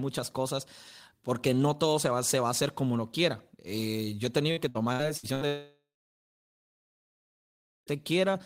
muchas cosas, porque no todo se va, se va a hacer como uno quiera. Eh, yo he tenido que tomar la decisión de usted quiera,